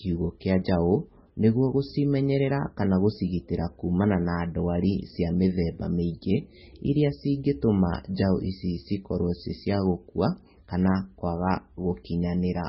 kiugũ kĩa njaũ nĩguo gũcimenyerera na kũcigitĩra kumana na dwari cia mĩthemba mĩingĩ iria cingĩtũma njaũ ici cikorwo ciĩ cia gũkua kana kwaga gũkinyanĩra